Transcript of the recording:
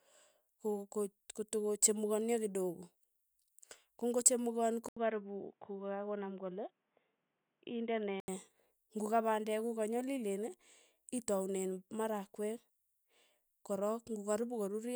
ko- ko- kotokochemukonio kidogo, kong'ochemukoon ko karipu kukakonam kole, indene ng'okapandekuk ko ka nyalileen, itaunen marakwek, korok, ng'o karipu koruryo,